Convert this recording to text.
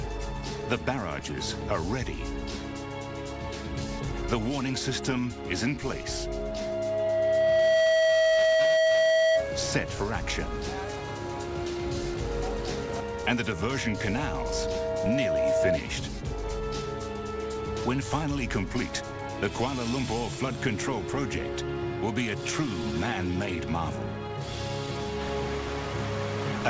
the barrages are ready. The warning system is in place. The smart tunnel set for action. And the diversion canals nearly finished. When finally complete, the Kuala Lumpur Flood Control Project will be a true man-made marvel. A